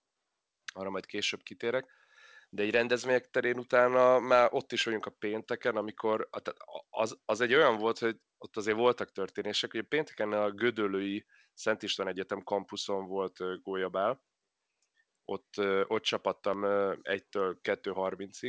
arra majd később kitérek de egy rendezvények terén utána már ott is vagyunk a pénteken, amikor az, az egy olyan volt, hogy ott azért voltak történések, hogy a pénteken a Gödölői Szent István Egyetem kampuszon volt Gólyabál, ott, ott csapattam 1-től 2.30-ig,